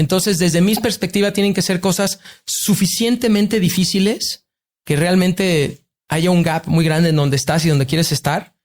entonces, desde mi perspectiva, tienen que ser cosas suficientemente difíciles que realmente haya un gap muy grande en donde estás y donde quieres estar,